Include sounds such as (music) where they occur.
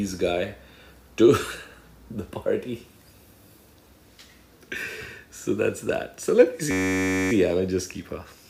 guy to (laughs) the party so that's that so let me see i'll just keep her